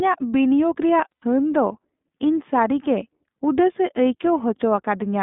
ᱤᱧᱟᱹᱜ ᱵᱤᱱᱤᱭᱳᱜ ᱨᱮᱭᱟᱜ ᱦᱟᱹᱱ ᱫᱚ ᱤᱧ ᱥᱟᱹᱨᱤᱜᱮ ᱩᱫᱟᱹᱥᱮ ᱟᱹᱭᱠᱟᱹᱣ ᱦᱚᱪᱚ ᱟᱠᱟᱫᱤᱧᱟᱹ